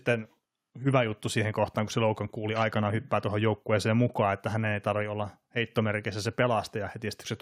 sitten hyvä juttu siihen kohtaan, kun se loukan kuuli aikana hyppää tuohon joukkueeseen mukaan, että hänen ei tarvitse olla heittomerkissä se pelastaja heti, kun se